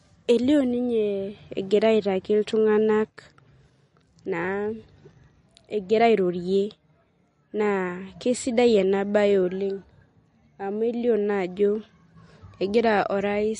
elio ninye egira aitaki ltunganak egira airorie na kesidai enabae amu elio naa ajo egira orais